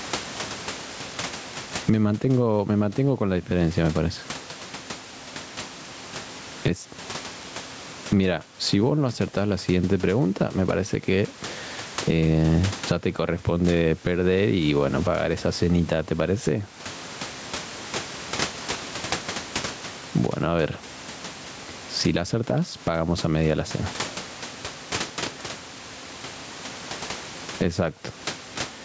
me mantengo, me mantengo con la diferencia, me parece. Mira, si vos no acertás la siguiente pregunta, me parece que eh, ya te corresponde perder y bueno, pagar esa cenita, ¿te parece? Bueno, a ver, si la acertás, pagamos a media la cena. Exacto.